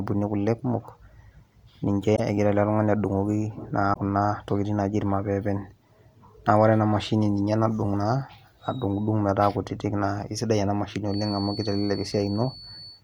kule kumok, ninche egira ele tungani adungoki naa Kuna tokitin naji ilmapeepen, naa ore ena mashini ninye nadung naa adungidung' metaa kutitik naa, isidai ena mashini oleng, amu kitelelek esiai ino,